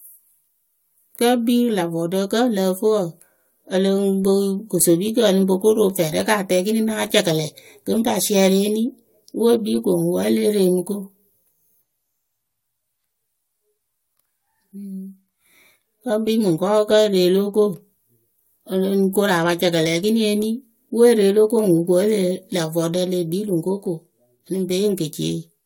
kǝ́ ekpi rɨ lä vɔɖǝ kǝ e lǝ lǝ ǝfɨ wǝǝ ǝ lɨŋ po kosopikǝ ǝ lɨŋ ko ro fɛɛrɛ ka tɛŋ ekini náa cɛkɛlɛ kɨŋ pa siɛrɩ eni we ekpii ko ŋ wɨ wǝ́ e lée re o mɨ ko. Wǝ́ e kpii mɨŋ kɔɔwe kǝ́ ere lóo ko ǝ lɨŋ koru a pa cɛkɛlɛ ekini eni we ere o lóo ko wɨ ko wǝ́ e lee lä vɔɖǝ le kpii lɨŋ ko ko ǝ lɨŋ pe yee keciee.